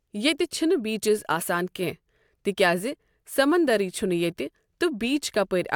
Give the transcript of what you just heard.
ییتہِ چھِ نہٕ بیچز آسان کیٚنٛہہ تِکیٚازِ سمندرٕیے چھُ نہٕ ییٚتہِ تہٕ بیٖچ کَپٲرۍ